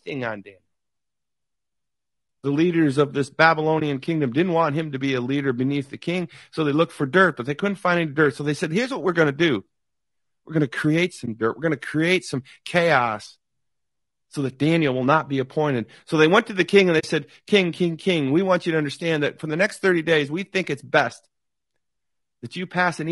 on Dan the leaders of this Babylonian kingdom didn't want him to be a leader beneath the king. So they looked for dirt, but they couldn't find any dirt. So they said, here's what we're going to do we're going to create some dirt, we're going to create some chaos so that Daniel will not be appointed. So they went to the king and they said, King, King, King, we want you to understand that for the next 30 days, we think it's best that you pass an